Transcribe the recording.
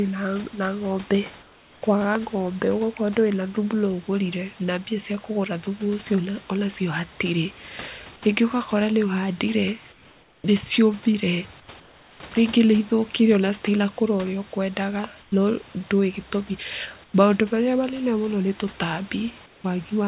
na na ng'ombe, kwaga ng'ombe okorwo ndũrĩ na thumu no ũgũrire, na mbia cia kũgũra thumu ũcio onacio hatirĩ, rĩngĩ ũgakora nĩ ũhandire nĩ ciũmire, rĩngĩ nĩ ithũkire ona itinakũra ũrĩa ũkwendaga no ndũĩ gĩtũmi, maũndũ marĩa manene mũno nĩ tũtabi, wagi wa